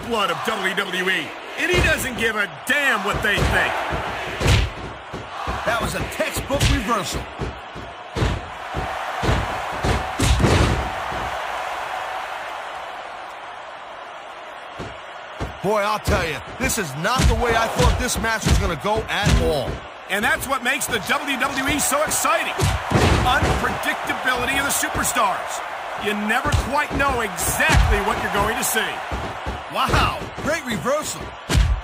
lifeblood of WWE, and he doesn't give a damn what they think. That was a textbook reversal. Boy, I'll tell you, this is not the way I thought this match was going to go at all. And that's what makes the WWE so exciting unpredictability of the superstars. You never quite know exactly what you're going to see. Wow, great reversal.